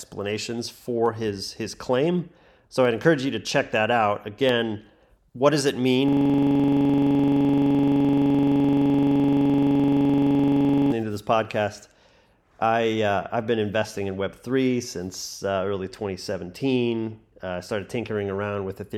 explanations for his his claim. So I'd encourage you to check that out. Again, what does it mean listening to this podcast, I uh, I've been investing in Web three since uh, early 2017. Uh, I started tinkering around with Ethereum